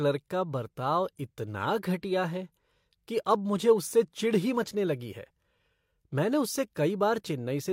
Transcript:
clerk का बर्ताव इतना घटिया है कि अब मुझे उससे चिढ़ ही मचने लगी है, मैंने उससे कई बार चेन्नई से